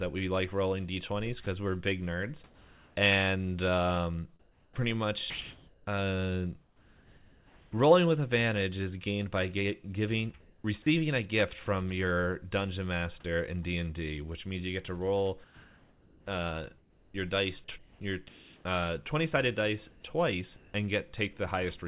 that we like rolling d20s because we're big nerds. And um, pretty much uh, rolling with advantage is gained by ga- giving receiving a gift from your dungeon master in D&D, which means you get to roll uh, your dice your uh, 20-sided dice twice and get take the highest